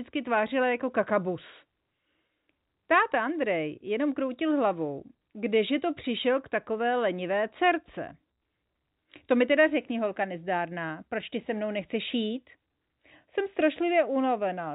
vždycky tvářila jako kakabus. Táta Andrej jenom kroutil hlavou, kdeže to přišel k takové lenivé dcerce. To mi teda řekni, holka nezdárná, proč ty se mnou nechceš jít? Jsem strašlivě unavená,